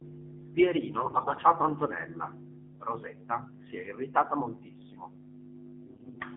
Pierino ha baciato Antonella, Rosetta si è irritata moltissimo.